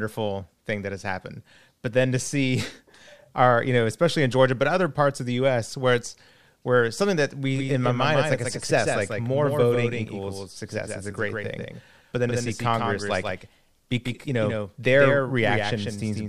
wonderful thing that has happened but then to see our you know especially in georgia but other parts of the us where it's where something that we in my mind it's like a success like more voting equals success it's a great thing but then to see congress like be, you know their reaction seems to